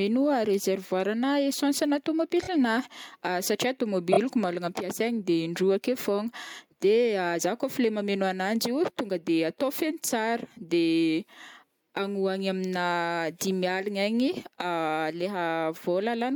mameno réservoir ana essence ana tomobilinahy, satria tomobiliko mahalagna ampiasaigny de in-droa akeo fogna, de zah kaofa leha mameno ananjy io, tonga de atao feno tsara de agny ho agny aminà dimy aligna agny leha vola laniko